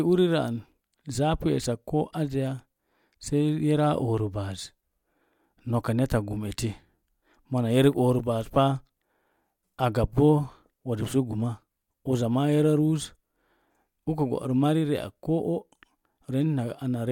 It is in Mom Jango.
urirə an zaapu essak ko azə ya sai yeraa orbaaz noka neta gum eti mona yerik orbaazpa a gabbo wodu sə guma uza ma yerə ruuz ukə go'rə mari ri ak ko o'ina